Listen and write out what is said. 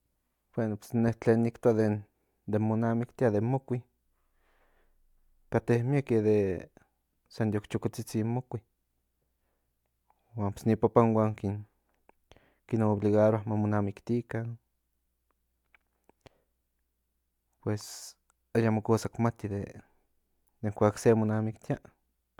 Bueno pues in ne tlen nktoa den mo namiktia den mokuiaya kate mieke san de chokotzitzin mokui huan pos ni papá huan kin obligaroa ma mo namiktikan pues ayamo kosa ki mati de kuak se monamiktia